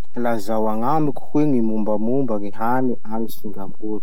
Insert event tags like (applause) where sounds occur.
(noise) Lazao agnamiko hoe gny mombamomba gny hany (noise) agny Singapour?